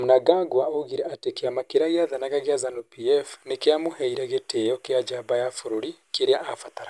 Mnangagwa oigire atĩ kĩama kĩrĩa gĩathanaga gĩa Zanu-PF nĩ kĩamũheire gĩtĩĩo. Kĩa njamba ya bũrũri kĩrĩa aabataraga.